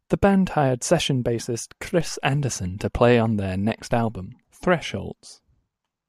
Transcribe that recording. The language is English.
The band hired session bassist Chris Anderson to play on their next album, "Thresholds".